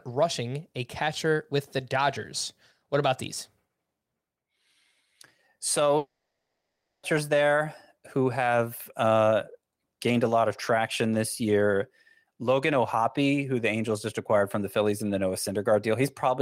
Rushing, a catcher with the Dodgers. What about these? So, catchers there who have uh, gained a lot of traction this year. Logan O'Hoppe, who the Angels just acquired from the Phillies in the Noah Syndergaard deal, he's probably